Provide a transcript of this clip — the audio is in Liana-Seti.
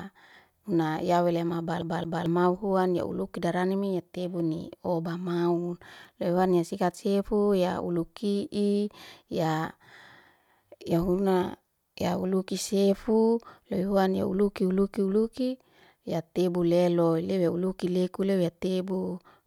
ya wele bala ama huan ya uluki darani me tebami oba maun loy huan ya sikat sefu ya uluki'i ya huna uliki sefu loy huan ya ului uluki uluki ya tebu lele loy leu ya uliki lekule ya tebu